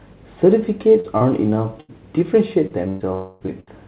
certificates aren't enough to differentiate themself with